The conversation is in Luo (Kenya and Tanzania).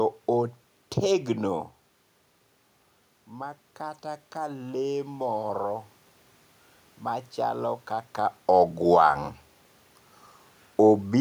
otegno makata ka le moro machalo kaka ogwang'